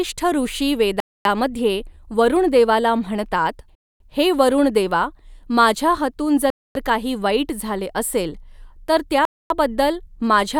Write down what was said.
वसिष्ठऋषी वेदामध्ये वरूणदेवाला म्हणतात, हे वरूणदेवा, माझ्या हातून जर काही वाईट झाले असेल, तर त्याबद्दल माझ्या